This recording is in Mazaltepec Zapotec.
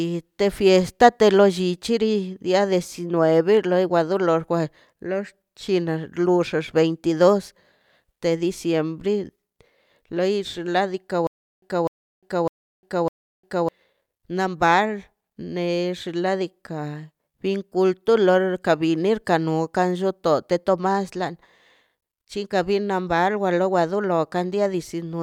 te fiesta te lo llic̱hiri día diecinueve lewar lwar lor china lor xexe veintidos de diciembre leix ladika na mbar bex xḻa diikaꞌ bin kulto lo kabiner ka okan lloto te tomasla chikan weno mbarsla wa lo do lo